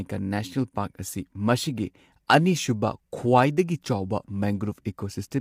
national park ꯑꯁꯤ ꯃꯁꯤꯒꯤ ꯑꯅꯤꯁꯨꯕ ꯈ꯭ꯋꯥꯏꯗꯒꯤ ꯆꯥꯎꯕ ꯃꯦꯡꯒ꯭ꯔꯣꯚ